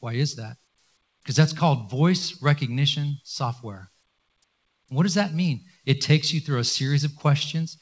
Why is that? because that's called voice recognition software. What does that mean? It takes you through a series of questions